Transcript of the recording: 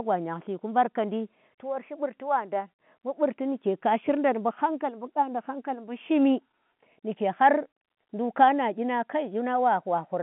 hama ye nusuku mbarkandi nike worma, worka gwa hyhallirku mbarkandi tu wor shi burti wanda, bu burti nike ka shirinda bu hankal, bu qandi hankal, bu shimi nike har nduk kana kyi nang kai kyinang